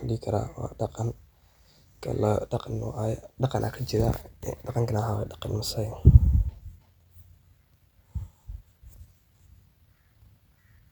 dihikaraa waa daqan kala daqan aa kajiraa daqankaas oo ah daqan Masaai.